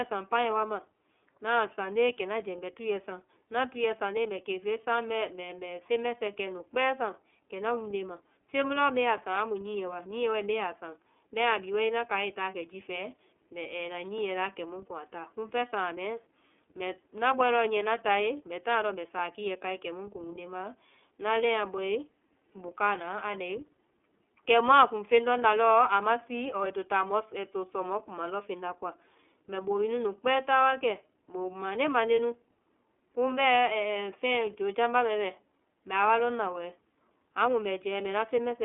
saŋ paiɛ wa ma, ŋna a saŋnde kɛ ŋna jɛɛ mbɛ túuɛ saŋ, ŋna túuɛ saŋnde mbɛ kéefee saŋ mbɛ feŋmɛsɛɛ kɛnu kpɛɛ saŋ, kɛ ŋna wonde ma, feŋ mu lɔɔ ŋ bee a saŋ aa mu nyiɛ wa. nyiɛ wae mbe i saŋ, bɛmaã a bhii wae ŋna kaiɛ i táa wakɛ jifɛ ai na nyiɛ la kɛmu ŋ kuŋ a táá. Kumu pɛɛ saama mɛɛ ŋna bɔe niɛ ŋna táe, mbɛ táana lɔɔ mbɛ sákíiɛ kai kɛmu ŋkuŋ wunde maã, kɛmu ŋna leŋɛ a bɔe kpoo káa naa a nae ama síi ɔɔ ai to táa ai sɔ mɔ kuma lɔŋfeŋ la koa. Mbɛ boo bhii nunu kpɛɛ táá wakɛ, boo mande mande nu, kumu bɛɛ fɛɛ joojambá mɛɛ bɛ, mbɛ a wa lɔŋ na wɛɛ, amu mbɛ jɛɛ mbɛ ŋna feŋmɛsɛɛ